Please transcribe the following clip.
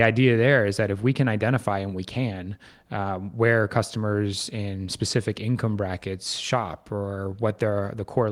idea there is that if we can identify and we can uh, where customers in specific income brackets shop or what their, the